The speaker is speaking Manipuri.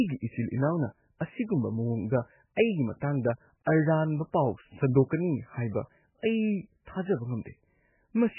ꯑꯩꯒꯤ ꯏꯆꯤꯜ-ꯏꯅꯥꯎꯅ ꯑꯁꯤꯒꯨꯝꯕ ꯃꯑꯣꯡꯗ ꯑꯩꯒꯤ ꯃꯇꯥꯡꯗ ꯑꯔꯥꯟꯕ ꯄꯥꯎ ꯁꯟꯗꯣꯛꯀꯅꯤ ꯍꯥꯏꯕ ꯑꯩ ꯊꯥꯖꯕ ꯉꯝꯗꯦ꯫ ꯃꯁꯤ